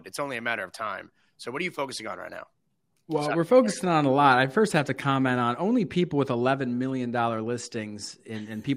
It's only a matter of time. So, what are you focusing on right now? Well, we're focusing on a lot. I first have to comment on only people with eleven million dollar listings and, and people